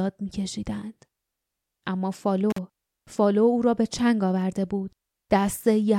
میکشیدند. اما فالو، فالو او را به چنگ آورده بود. دست یخ